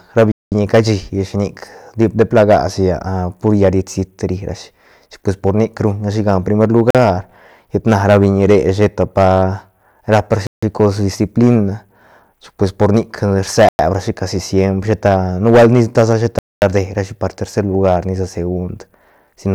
ra biñi cashi ish nic deplagasi pur lla ri siit ri rashi chic pues por nic ruñ rashi gan primer lugar llet na ra biñi re sheta pa rap rashi cos disiplina chic pues por nic rseb rashi casi siempr sheta nubuelt ni sa ta sa sheta rdeirashi par tercer lugar ni sa segund si